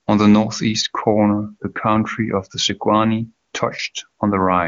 On the northeast corner the country of the Sequani touched on the Rhine.